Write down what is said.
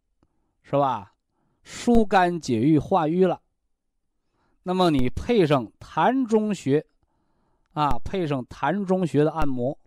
是吧？疏肝解郁、化瘀了，那么你配上膻中穴，啊，配上膻中穴的按摩，